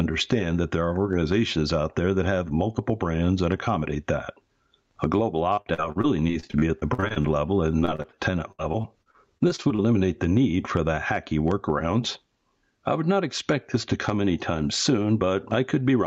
understand that there are organizations out there that have multiple brands and accommodate that. A global opt out really needs to be at the brand level and not at the tenant level. This would eliminate the need for the hacky workarounds. I would not expect this to come anytime soon, but I could be